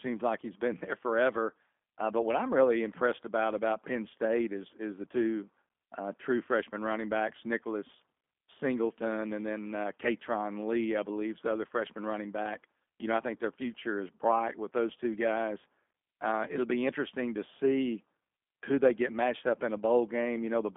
Seems like he's been there forever. Uh, but what I'm really impressed about about Penn State is is the two uh, true freshman running backs, Nicholas Singleton and then uh, Lee, I believe, is the other freshman running back. You know, I think their future is bright with those two guys. Uh, it'll be interesting to see who they get matched up in a bowl game. You know, the